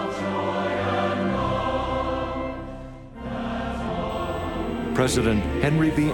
President Henry B.